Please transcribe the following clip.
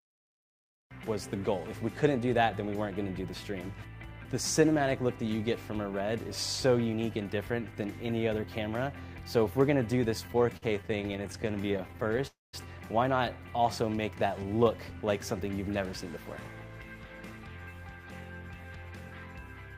was the goal. If we couldn't do that, then we weren't going to do the stream. The cinematic look that you get from a RED is so unique and different than any other camera. So if we're gonna do this 4K thing and it's gonna be a first, why not also make that look like something you've never seen before?